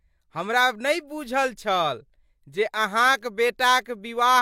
हमरा नहि बूझल छल जे अहाँक बेटाक विवाह